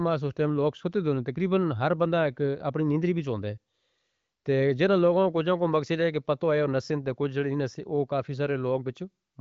ہاں اس ٹائم لوگ سوتے دینے تقریباً ہر بندہ اپنی نیندری بھی چوندے ہیں جنہوں لوگوں کو مقصد ہے کہ پتا ہوئے ہو نسند کچھ جو نسند وہ کافی سارے لوگ بچ